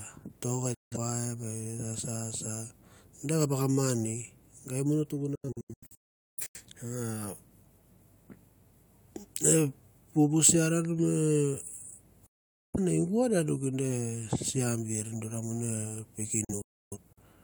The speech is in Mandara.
tok paipe ita sasa ande kap ka mani gai mono tukon mo. A pupu sharon me man igua ne gor nikinde i siaber dur ra mon e pikinar